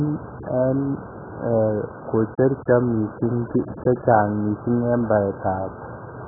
kocher chego chechang mising ak kotoreti